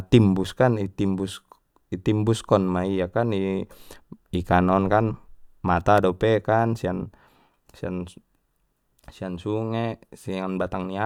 timbus kan itimbus-itimbuskon ma iakan ikan on kan mata dope kan sian-sian-sian sunge sian batang ni